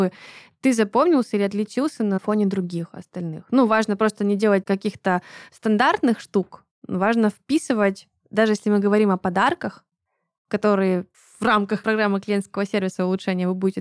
ты запомнился или отличился на фоне других остальных. Ну, важно просто не делать каких-то стандартных штук. Важно вписывать, даже если мы говорим о подарках, которые в рамках программы клиентского сервиса улучшения вы будете